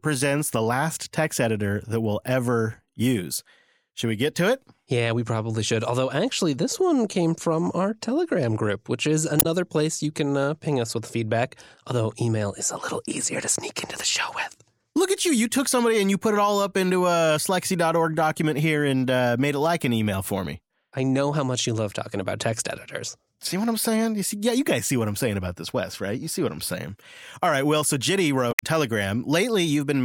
presents the last text editor that we'll ever use. Should we get to it? Yeah, we probably should. Although, actually, this one came from our Telegram group, which is another place you can uh, ping us with feedback. Although, email is a little easier to sneak into the show with. Look at you. You took somebody and you put it all up into a slexi.org document here and uh, made it like an email for me. I know how much you love talking about text editors. See what I'm saying? You see, yeah, you guys see what I'm saying about this, Wes, right? You see what I'm saying? All right. Well, so Jitty wrote Telegram lately. You've been